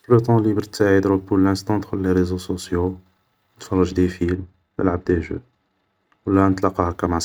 في لو طون ليبر تاعي بور لانستون ندخل لي ريزو صوصيو, نتفرج دي فيلم, نلعب دي جو, و لا نتلاقا هاكا معا